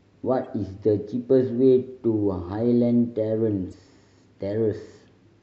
what is the cheapest way to Highland Terrace